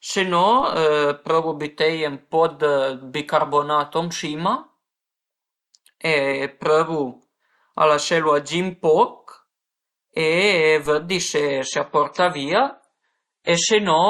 se no prövu a büteie ën po dë bicarbonato ën sima e prövu a laselu agì ën poch e vëddi së a porta vìa e se no